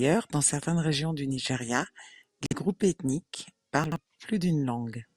ailleurs, dans certaines régions du Nigeria, les groupes ethniques parlent plus d'une langue.